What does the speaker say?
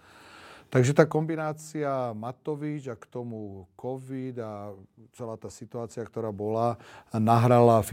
Takže tá kombinácia Matovič a k tomu COVID a celá tá situácia, ktorá bola, nahrala